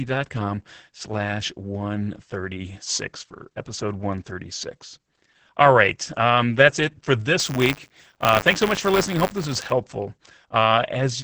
slash 136 for episode 136. All right. Um, that's it for this week. Uh, thanks so much for listening. Hope this was helpful. Uh, as